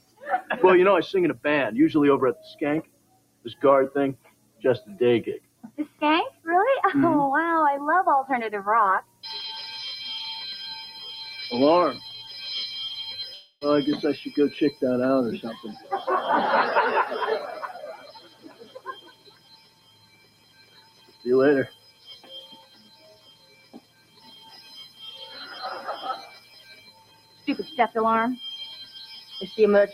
Well, you know, I sing in a band, usually over at the Skank. This guard thing, just a day gig. The Skanks? Really? Mm -hmm. Oh, wow. I love alternative rock. Alarm. Well, I guess I should go check that out or something. See you later. Stupid theft alarm. It's the emergency